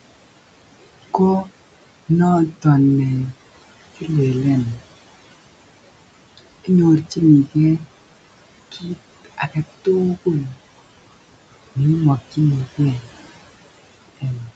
ko noton negilelen kinyochinigee kiit agetul neimokyinigee en